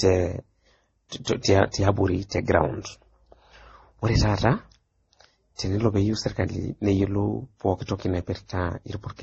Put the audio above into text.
te tiabori te ground. Wore taata, tenelo peeyiou serkali neyiolou pookin toki naipirta irpurkeli